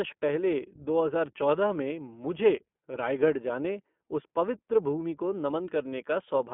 पहले दो हजार चौदह में, मुझे, रायगढ़ जाने, उस पवित्र भूमि को नमन करने का सौभाग्य